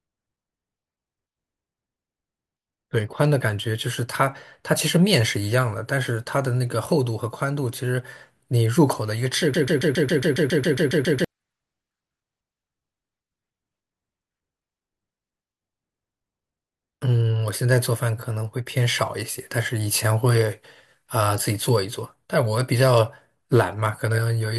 对，宽的感觉就是它，它其实面是一样的，但是它的那个厚度和宽度，其实你入口的一个质嗯，我现在做饭可能会偏少一些，但是以前会啊、自己做一做。但我比较懒嘛，可能有一